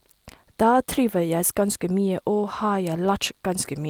Der trive jegs ganske mye og har jeg lært ganske